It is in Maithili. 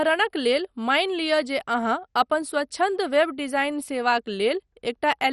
उदाहरणक लेल, मानि लिअ जे अहाँ अपन स्वच्छन्द वेब डिजाइन सेवाक लेल एकटा